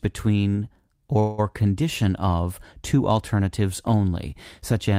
between or condition of two alternatives only, such as